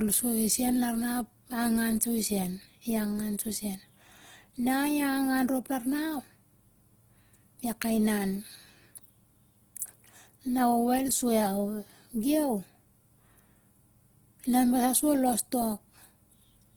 soi sen na lar na ia angan soi sen, angan soi sen. Na angan rop lar na ap ia ka inan. Na e wowo el soi iau, geu, inan basa sur ol lo's tok